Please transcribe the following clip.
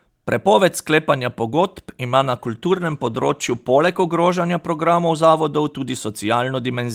Prepoved sklepanja pogodb ima na kulturnem področju poleg ogrožanja programov zavodov tudi socialno